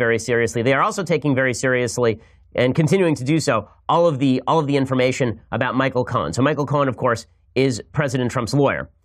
very seriously. They are also taking very seriously and continuing to do so all of the all of the information about Michael Cohen. So Michael Cohen, of course, is President Trump's lawyer,